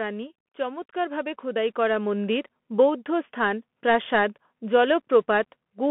চমৎকারভাবে খোদাই করা মন্দির, বৌদ্ধ স্থান, প্রাসাদ, জলপ্রপাত,